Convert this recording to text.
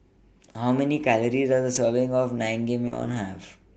How Many Calories Does A Serving of Naengmyeon Have